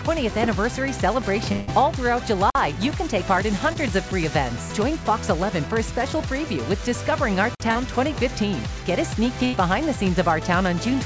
20th anniversary celebration. All throughout July, you can take part in hundreds of free events. Join Fox 11 for a special preview with Discovering Artown 2015. Get a sneak peek behind the scenes of Artown on June